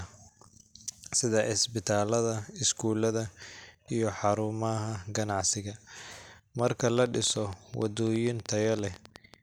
ah sida isbitaalada, iskuulada iyo xarumaha ganacsiga. Marka la dhiso wadooyin tayo leh,